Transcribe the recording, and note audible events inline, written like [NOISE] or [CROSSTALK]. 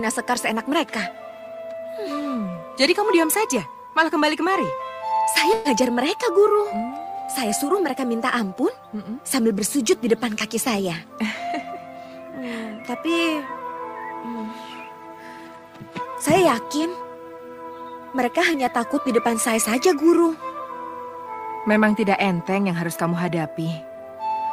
Sekar seenak mereka. Hmm, jadi kamu diam saja, malah kembali kemari. Saya mengajar mereka, guru. Hmm. Saya suruh mereka minta ampun hmm sambil bersujud di depan kaki saya. [LAUGHS] hmm, tapi hmm, saya yakin mereka hanya takut di depan saya saja, guru. Memang tidak enteng yang harus kamu hadapi.